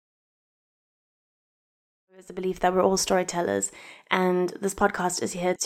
on. At the heart of this show is the belief that we're all storytellers, and this podcast is here to